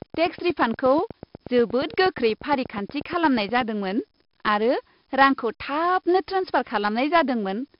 tax रिफान्डखौ जोबोद गोख्रै फारिखान्थि खालामनाय जादोंमोन, आरो रांखौ थाबनो ट्रेन्सफार खालामनाय जादोंमोन,